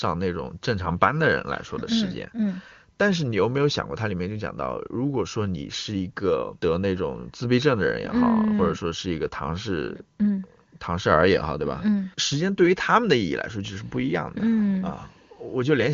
上那种正常班的人来说的时间，嗯，但是你有没有想过，它里面就讲到，如果说你是一个得那种自闭症的人也好，或者说是一个唐氏，嗯，唐氏儿也好，对吧？嗯，时间对于他们的意义来说就是不一样的，啊。我就联